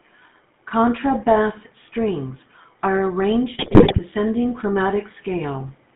Contrabass strings are arranged in a descending chromatic scale.